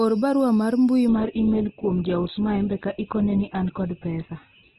or barua mar mbui mar email kuom jaus maembe ka ikone ni an kod pesa